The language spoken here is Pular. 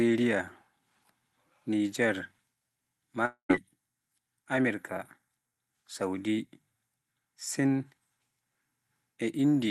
Naajeeriya, Niijeer, Maali, Amirka, Sawdi, Sin, e Inndiya